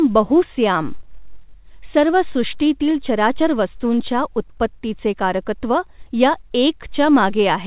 बहु स्याम् सर्व सृष्टींतील चराचर वस्तूंच्या उत्पत्तीचें कारकत्व या एक च्या मागेआहे.